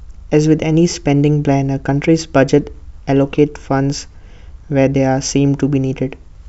as with any spending plan A country's budget allocates funds where they are seen to be needed